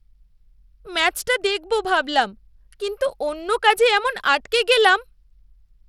ম্যাচটা দেখবো ভাবলাম, কিন্তু অন্য কাজে এমন আটকে গেলাম।